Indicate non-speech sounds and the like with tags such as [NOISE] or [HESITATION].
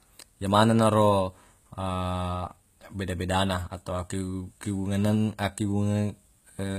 Yemaneng naro [HESITATION] beda-bedana atau akkegu- kegungeng-